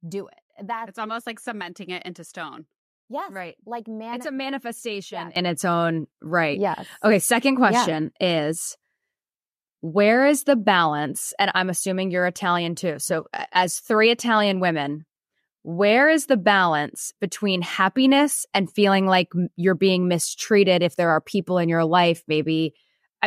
do it. That's it's almost like cementing it into stone. Yes. Right. Like man. It's a manifestation in its own right. Yes. Okay. Second question is where is the balance? And I'm assuming you're Italian too. So as three Italian women, where is the balance between happiness and feeling like you're being mistreated if there are people in your life, maybe I